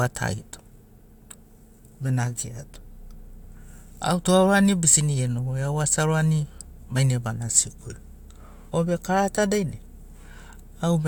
atagito bena akirato autu aurani bisini genogoi au asi aurani mainai bana sikuri o be karata dainai au